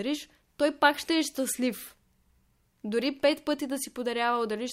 подариш, той пак ще е щастлив. Дори пет пъти да си подарява, дали